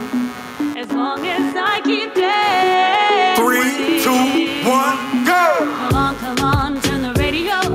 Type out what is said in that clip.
Three, two, one.